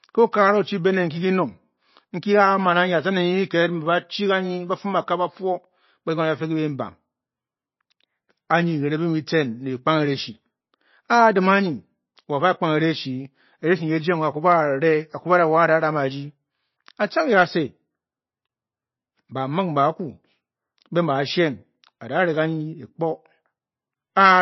nke okagara oo-chi bě ně nki gi nong. nki a a-man anyi a-ja ne nyi kiked be ba-fim akaba puo. ba yib ganyi ba fe ke bembam. anyi ge renghe bi muu tcenne bi kpang ereshi aa-dim angi. wo a-fi a-kpang ereshi. ereshi. nyi e-jeng o a-ku bǎ rě. a-ku ba wang a-da ram a-rdi. a-tca ke ga se. ba mig mbe akwu mbe ba-sheng. a da re ganyi kpog. a